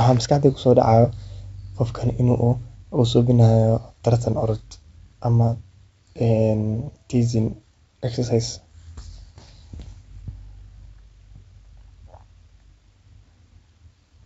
Waxaa maskaxdeyda ku soo dhacaayo qofkan in uu suubinayo tartan-orod, ama[tizzing, exercise].